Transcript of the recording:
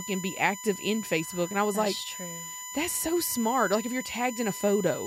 and be active in Facebook. And I was that's like, true. that's so smart. Like if you're tagged in a photo.